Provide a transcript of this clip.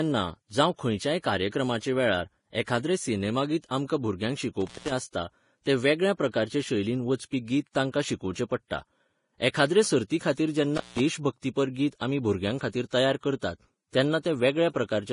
जेन्ना, जावं खंयच्याय कार्यक्रमाचे वेळार, एखाद्रें सिनेमा गीत आमकां भुरग्यांक शिकोवपाचें आसता, तें वेगळ्या प्रकाराचें शैलींत वचपी गीत तांकां शिकोवचें पडटा. एखाद्रे सर्तीखातीर जेन्ना देशभक्तीपर गीत आमी भुरग्यांखातीर तयार करतात, तेन्ना तें वेगळ्या प्रकाराच्या